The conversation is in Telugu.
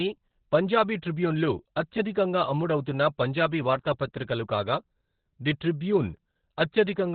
పంజాబీ ట్రిబ్యూన్లు అత్యధికంగా అమ్ముడవుతున్న పంజాబీ వార్తాపత్రికలు కాగా, ది ట్రిబ్యూన్ అత్యధికంగా